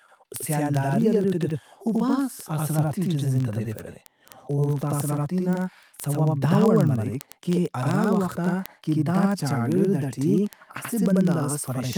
سیالداری ارے اوتے ٹے۔ او بھاز آسراتی ٹے زند تدیفرہ۔ اوفتا آسراتی نا سوب داوڑمریک کہ ہرا وخت آ کہ دا چاگڑد ئٹے اسہ بندغس فریشان